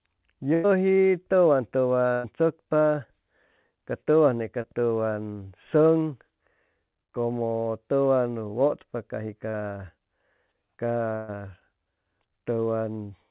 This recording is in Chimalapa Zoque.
Yʉji tʉwan tʉwan tzʉcpa ca tʉwanje ca tʉn sʉŋ como tʉwan wʉtpa caji ca ca tʉwan